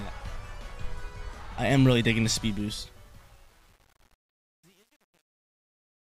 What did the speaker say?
that. I am really digging the speed boost. Z is going to tailwind just take speed